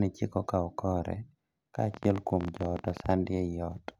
ni chik okaw kore ka achiel kuom joot osandi ei ot.